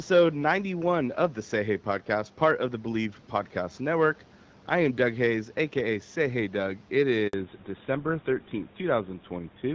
episode 91 of the Say Hey podcast, part of the Believe Podcast Network. I am Doug Hayes, aka Say Hey Doug. It is December 13th, 2022.